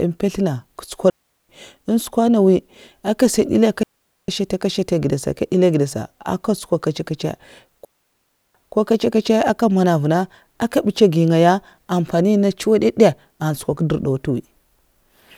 mpèsla nkè nchkwo ntskwai nènga mwi n ka suba suba n' akwai nkètsa nkètsa aka mana wvuna kè mbuts gi ngaya èn vuna